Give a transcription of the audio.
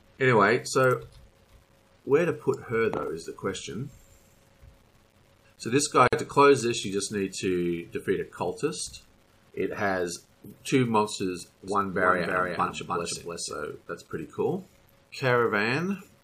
Anyway, so where to put her though is the question. So this guy, to close this, you just need to defeat a cultist. It has two monsters, one barrier, and a bunch of blessings. So that's pretty cool. Caravan.